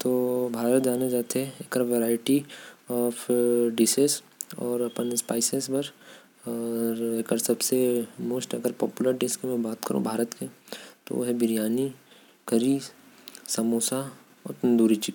के खाना आएल। लेकीन जो खाना प्रमुख है वो है। समोसा तंदूरी चिकन